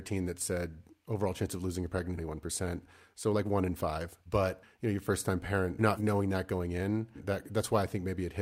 that said overall chance of losing a pregnancy 21%. So like one in five. But you know, your first time parent, not knowing that going in, that that's why I think maybe it hit